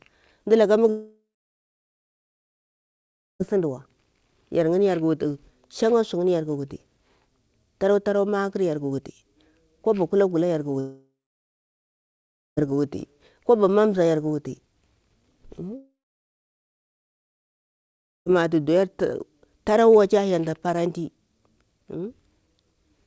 Mdalaka muga sidinwa tah sidiwa yar nguni yar ku wuti shankha suguni yar wuti, tarau tarau maƙar yarƙu wuti kwabo kula gula yarƙu yarƙu wuti, kwaba mamza yarƙa wuti, mata doya tarau waci ta yanti paranti gamatu